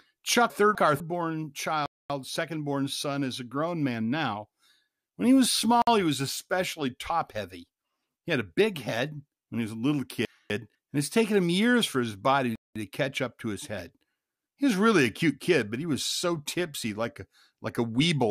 Chuck, our third born child, second born son, is a grown man now. When he was small, he was especially top heavy. He had a big head when he was a little kid, and it's taken him years for his body to catch up to his head he was really a cute kid, but he was so tipsy, like a like a Weeble